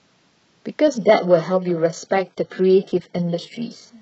because that will help you respect the creative industries